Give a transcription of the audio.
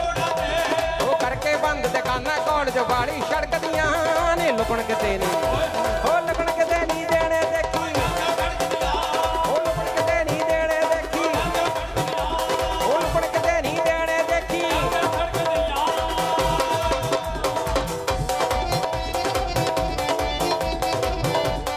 ਉਹ ਕਰਕੇ ਬੰਦ ਦੁਕਾਨਾਂ ਲੁਕਣ ਕਿਤੇ ਨਹੀਂ ਹੋ ਲੁਕਣ ਕਿਤੇ ਨਹੀਂ ਦੇਣੇ ਦੇਖੀ ਹੋ ਲੁਕਣ ਕਿਤੇ ਨਹੀਂ ਦੇਣੇ ਦੇਖੀ ਹੋ ਲੁਕਣ ਕਿਤੇ ਨਹੀਂ ਦੇਣੇ ਦੇਖੀ